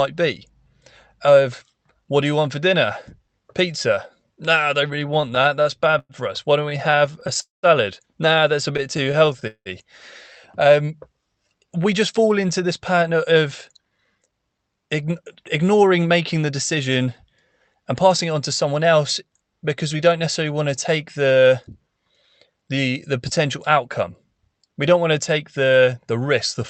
might be. Of what do you want for dinner? Pizza. Nah, I don't really want that. That's bad for us. Why don't we have a salad? Nah, that's a bit too healthy. Um, we just fall into this pattern of ignoring making the decision and passing it on to someone else because we don't necessarily want to take the the the potential outcome. We don't want to take the the risk, the